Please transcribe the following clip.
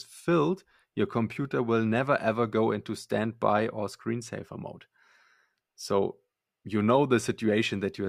filled, your computer will never ever go into standby or screensaver mode. So you know the situation that you are